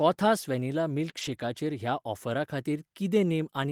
कोथास वेनिला मिल्कशेकाचेर ह्या ऑफरा खातीर कितें नेम आनी